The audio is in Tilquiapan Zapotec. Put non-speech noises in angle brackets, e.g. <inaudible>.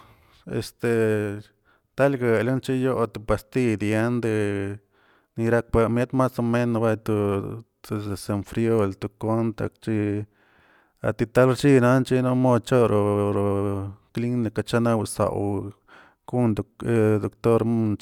<hesitation> este talgancheyolə pastiy deandə nirakwed mas omenos betu to desenfriolə to kontak tatircharchina chino mochoro roplin kachanw bzaw kon dok- doctor